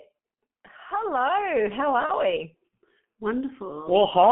Hello. How are we? Wonderful. Well,